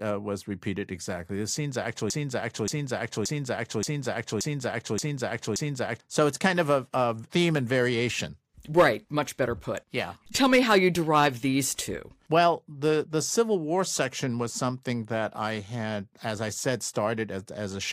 uh, was repeated exactly. The scenes are actually So it's kind of a, a theme and variation. Right, much better put. Yeah. Tell me how you derive these two. Well, the the Civil War section was something that I had, as I said, started as, as a